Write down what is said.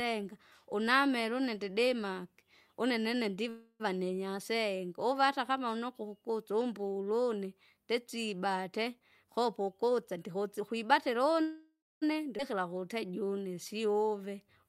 senga unamele une ndidimake une nene ndiva ninyasengo, uve atakama unokukutsu mbulune, nditsibate kupoukutse ndikutseukwibatile une ndikukwelekera kutaji une si uve.